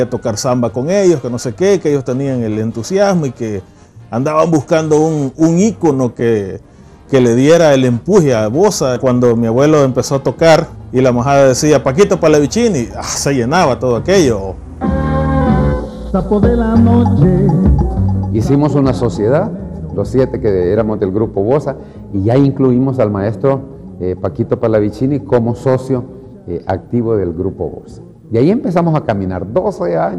tocar samba con ellos, que no sé qué, que ellos tenían el entusiasmo y que andaban buscando un, un ícono que, que le diera el empuje a Bosa cuando mi abuelo empezó a tocar y la mojada decía Paquito Palavicini ah, se llenaba todo aquello. Hicimos una sociedad, los siete que éramos del grupo Bosa, y ya incluimos al maestro eh, Paquito Palavicini como socio eh, activo del grupo Bosa. Y ahí empezamos a caminar 12 años.